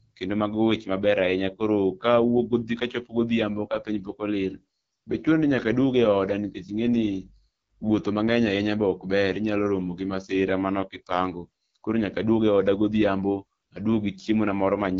kendo mago weche ma ber ahinya koro ka awuok ko ochopo go odhiambo ka pok piny olil be chuno nyaka aduog e oda nikech be inge ni wuotho mang'eny ahinya be ok ber inyalo romo gi masira ma ne ok ipango ,koro nyaka aduog e oda go odhiambo, aduog gi chiemba na moro ma ne